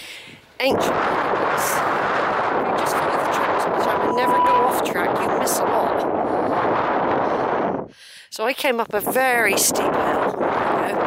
ancient monuments. you just follow the tracks all the never go off track, you miss a lot. So I came up a very steep hill.